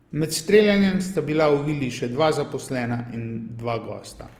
Med streljanjem sta bila v vili še dva zaposlena in dva gosta.